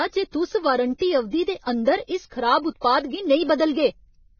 जे तुस वारंटी अवधि दे अंदर इस खराब उत्पाद गी नेईं बदलगे।